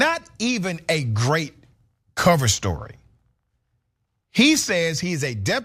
not even a great cover story. He says he's a deputy